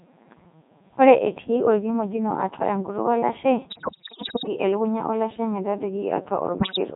Ore etii orkimojino atwa enkutuk olashe, neirugii elukunya olashe metadoiki atwa orbaket